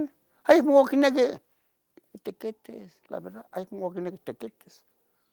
aihmo quinequi tiquitis la verdad, aihmo quinequi tiquitis.